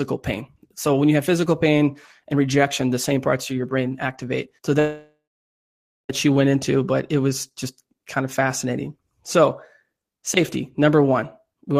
pain, so when you have physical pain and rejection, the same parts of your brain activate. So she went into, but it was just kind of fascinating. So safety, number one. We